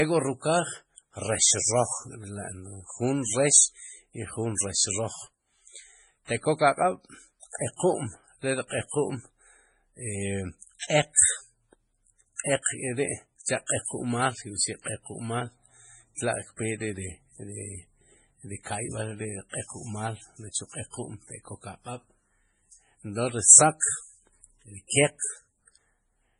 ek'wu rukaaj rexrok k'rela' no'j jun rex i juun rex roj, te'kok aq'ab'q'eku'm re ri q'eku'm é q'eq q'eq kre ri' sicha'q'eku'maal kb'ixik q'eku'maal tla'kpe ri ri ri ri ka'yb'al q'eku'maal rech wu q'ekum te'kok aq'ab' do ri saq ri keq,